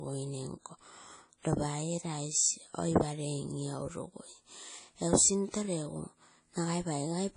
unaruguine nko ropa tee rice oipalei in iourugu.